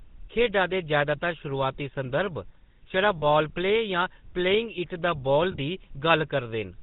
खेढा दे जैदातर शुरुआती संदर्भ छड़ा बाल प्ले जां प्लेइंग एट द बॉल गल्ल करदे न।